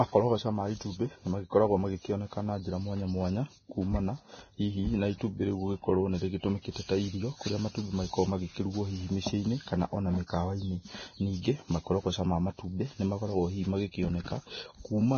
Makorogoca ma itumbĩ nĩ magĩkoragwo magĩkĩoneka na njĩra mwanya mwanya, kumana hihi na itũmbĩ rĩu gũgĩkorwo nĩ rĩgĩtũmĩkĩte ta irio, kũrĩa hihĩ matũmbĩ magĩkoragwo makĩrugwo hihi mĩciĩ-inĩ, kana o na mĩkawa-inĩ. Ningĩ makorogoca ma matumbĩ nĩ makoragwo hihi magĩkĩoneka, kumana